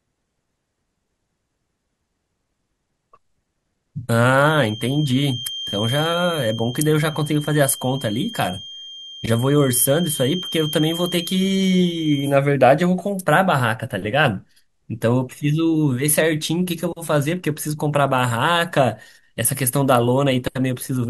Ah, entendi. Então já é bom que daí eu já consigo fazer as contas ali, cara. Já vou ir orçando isso aí, porque eu também vou ter que, na verdade, eu vou comprar a barraca, tá ligado? Então eu preciso ver certinho o que que eu vou fazer, porque eu preciso comprar a barraca. Essa questão da lona aí também eu preciso